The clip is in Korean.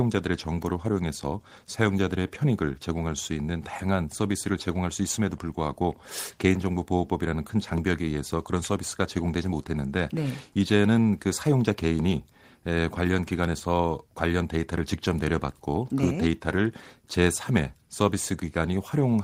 사용자들의 정보를 활용해서 사용자들의 편익을 제공할 수 있는 다양한 서비스를 제공할 수 있음에도 불구하고 개인정보 보호법이라는 큰 장벽에 의해서 그런 서비스가 제공되지 못했는데 네. 이제는 그 사용자 개인이 에, 관련 기관에서 관련 데이터를 직접 내려받고 그 네. 그 데이터를 제3의 서비스 기관이 활용할